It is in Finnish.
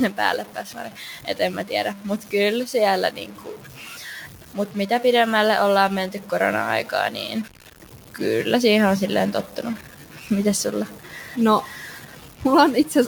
sellainen päällepäsmäri, että en mä tiedä. Mutta kyllä siellä niinku, mut mitä pidemmälle ollaan menty korona-aikaa, niin kyllä siihen on silleen tottunut. mitäs sulla? No, mulla on itse